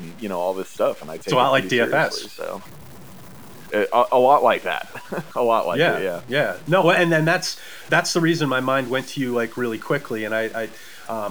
and you know all this stuff and i take so I a lot like dfs so uh, a, a lot like that a lot like yeah, yeah yeah no and then that's that's the reason my mind went to you like really quickly and i i um